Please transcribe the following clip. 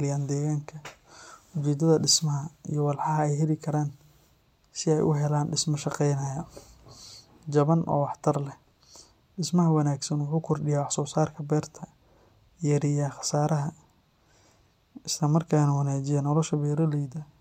deegaanka, ujeeddada dhismaha, iyo walxaha ay heli karaan si ay u helaan dhisme shaqaynaya, jaban oo waxtar leh. Dhismaha wanaagsan wuxuu kordhiyaa wax-soosaarka beerta, yareeyaa khasaaraha, isla markaana wanaajiya nolosha beeraleyda